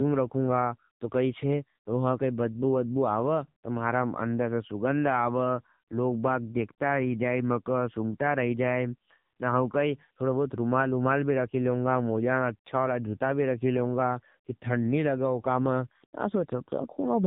रखूंगा। तो कहीचे वहाँ कोई बद्बू बद्बू आवे, तो मारा अंदर से सुगंद आवे। लोग बाग देखता रहे जाएं, मक सुंगता रहे जाएं। ना हम कोई रुमाल रुमाल भी रखे लेओंगा। मोजान अच्छाला जुता भी रखे लेओंगा। की थंडनी लगओ कामा। आसो चक्ट रखूंगा